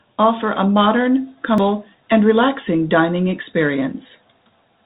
offer a modern, comfortable, and relaxing dining experience.